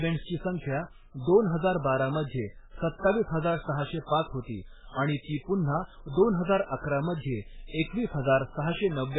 इव्हेंट्सची संख्या दोन हजार बारा मध्ये सत्तावीस हजार सहाशे पाच होती आणि ती पुन्हा दोन हजार अकरा मध्ये एकवीस हजार सहाशे